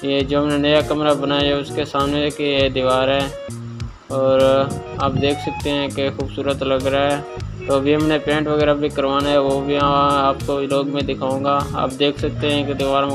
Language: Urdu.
یہ جو ہم نے نیا کمرہ بنایا ہے اس کے سامنے کی یہ دیوار ہے اور آپ دیکھ سکتے ہیں کہ خوبصورت لگ رہا ہے تو ابھی ہم نے پینٹ وغیرہ بھی کروانا ہے وہ بھی ہاں آپ کو لوگ میں دکھاؤں گا آپ دیکھ سکتے ہیں کہ دیوار